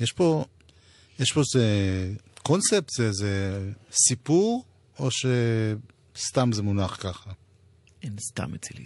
יש פה, יש פה איזה קונספט, זה זה סיפור, או שסתם זה מונח ככה? אין סתם אצלי.